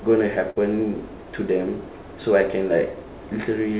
gonna happen to them so I can like literally